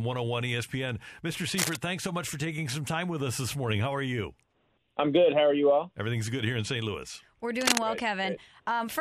101 ESPN. Mr. Seifert, thanks so much for taking some time with us this morning. How are you? I'm good. How are you all? Everything's good here in St. Louis. We're doing well, great, Kevin. Great. Um, first